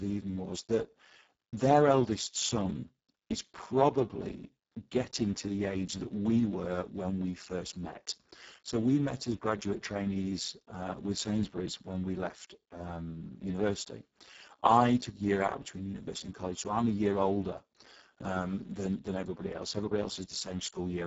the evening was that their eldest son is probably getting to the age that we were when we first met. So we met as graduate trainees uh, with Sainsbury's when we left um, university. I took a year out between university and college, so I'm a year older um, than than everybody else. Everybody else is the same school year.